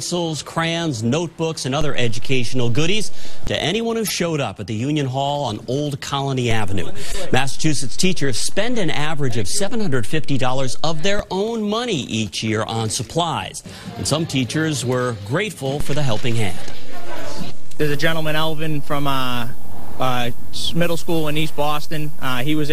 pencils, crayons, notebooks, and other educational goodies to anyone who showed up at the Union Hall on Old Colony Avenue. Massachusetts teachers spend an average of $750 of their own money each year on supplies, and some teachers were grateful for the helping hand there's a gentleman, Elvin, from uh, uh, middle school in East Boston. Uh, he was